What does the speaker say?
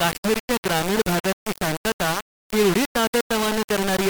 काश्मीरच्या ग्रामीण भागातली शांतता केवढी ताजंतवानं करणारी